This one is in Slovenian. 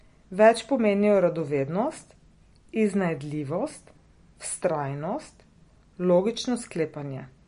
Več pomenijo radovednost, iznajdljivost, vztrajnost, logično sklepanje.